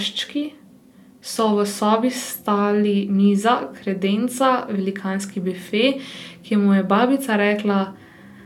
hroščki so v sobi stali miza, kredenca, velikanski bife, ki mu je babica rekla